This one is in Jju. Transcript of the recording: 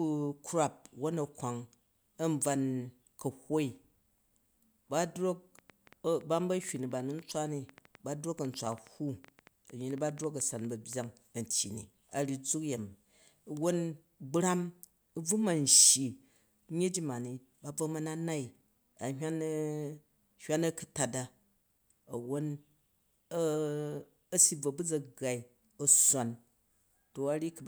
ku krwap won a kwang won an bvwon kahuwai, ba drok, ban bu ahywu nu ba nu ntswa ni ba drok antswa hwuu anyyi nu ba drok a san babyang an an tyyi mi, a ryyi zule yemi. Awor gbram ubvu man shyi myyiji mani ba na nau an hywan hywan akutat a awon a si bro bu ʒa gghai a swaan to aryyi ku